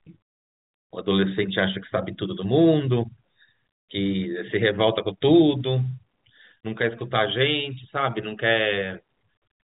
o adolescente acha que sabe tudo do mundo, que se revolta com tudo, não quer escutar a gente, sabe? Não quer